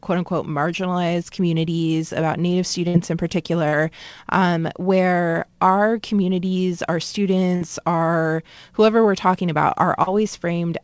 quote unquote marginalized communities, about Native students in particular, um, where our communities, our students, our whoever we're talking about are always framed